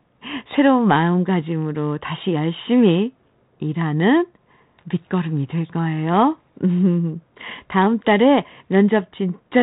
새로운 마음가짐으로 다시 열심히 일하는 밑거름이 될 거예요. 다음 달에 면접 진짜